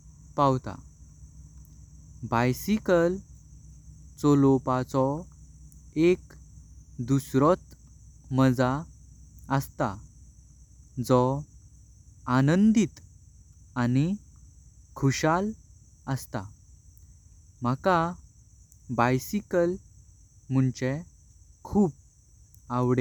पावता बायसिकलस चलोपाचॊ एक दुस्रॊ मजा अस्तॊ जॊ आनंदीत आणि खुशाल अस्तॊ। माका बायसिकल मंचे खुप